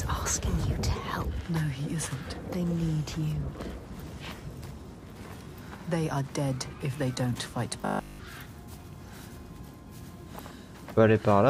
asking you to help. No, he isn't. They need you. They are dead if they don't fight back. On peut aller par